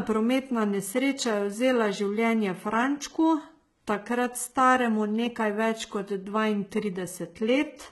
prometna nesreča je vzela življenje Frančku, takrat staremu nekaj več kot dvaintrideset let.